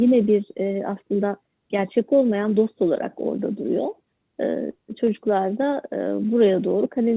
yine bir e, aslında gerçek olmayan dost olarak orada duruyor. E, çocuklar da e, buraya doğru kanalize